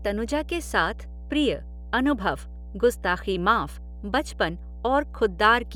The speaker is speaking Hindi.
तनुजा के साथ प्रिय, अनुभव, गुस्ताख़ी माफ, बचपन और खुद्दार